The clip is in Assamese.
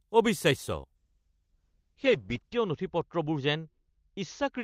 অবিশ্বাস্য! সেই বিত্তীয় নথিপত্ৰবোৰ যেন ইচ্ছাকৃতভাৱে